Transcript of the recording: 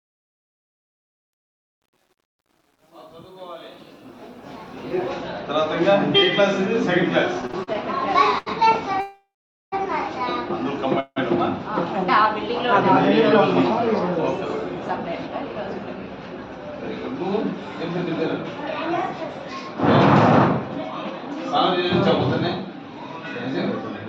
చదువుకోవాలి తర్వాత ఏ క్లాస్ ఇది సెకండ్ క్లాస్ అందరూ కంబైన్ ఉన్నా